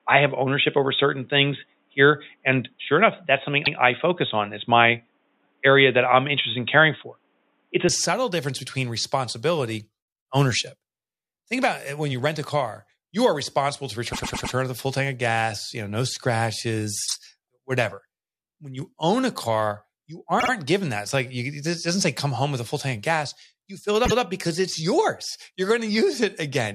I have ownership over certain things here. And sure enough, that's something I focus on. It's my area that I'm interested in caring for. It's a subtle difference between responsibility, ownership. Think about it when you rent a car, you are responsible to return the full tank of gas, you know, no scratches, whatever. When you own a car, you aren't given that. It's like you, it doesn't say come home with a full tank of gas you fill it up because it's yours. You're going to use it again.